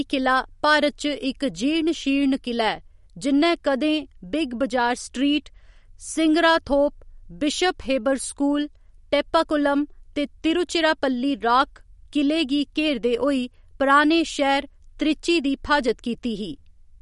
किला भारत च इक जीर्ण शीर्ण किला ऐ जि'न्नै कदें Big Bazaar Street, Singarathope, Bishop Heber School, Teppakulam ते तिरुचिराप्पल्ली राक किले गी घेरदे होई पराने शहर त्रिची दी फ्हाजत कीती ही।